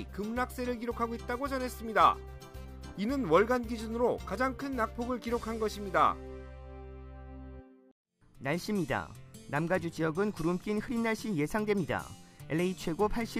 급락세를 기록하고 있다고 전했습니다. 이는 월간 기준으로 가장 큰 낙폭을 기록한 것입니다. 날씨입니다. 남가주 지역은 구름 낀 흐린 날씨 예상됩니다. LA 최고